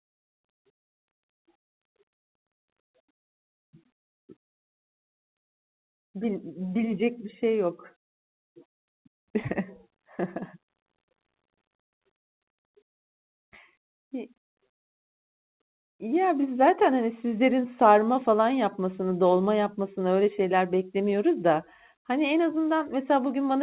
bil- bilecek bir şey yok. Ya biz zaten hani sizlerin sarma falan yapmasını, dolma yapmasını öyle şeyler beklemiyoruz da hani en azından mesela bugün bana